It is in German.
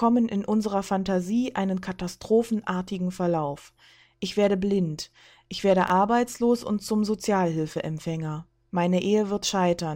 bekommen in unserer Fantasie einen katastrophenartigen Verlauf. Ich werde blind, ich werde arbeitslos und zum Sozialhilfeempfänger. Meine Ehe wird scheitern,